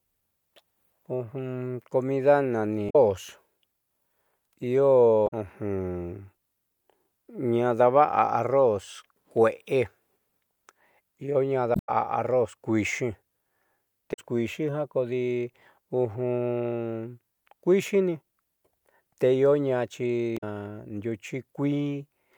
Comida nani arroz io naá daava'a arro kueé ioñaa dava'a arroz kuixi te kuixija kodi kuixini te ioñaxidaakeena ndiuchi kuii